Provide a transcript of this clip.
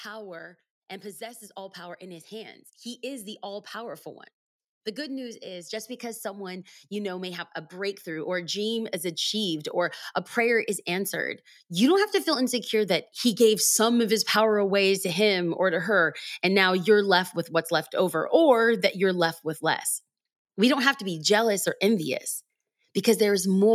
power and possesses all power in his hands. He is the all powerful one. The good news is just because someone you know may have a breakthrough or a dream is achieved or a prayer is answered, you don't have to feel insecure that he gave some of his power away to him or to her, and now you're left with what's left over or that you're left with less. We don't have to be jealous or envious because there is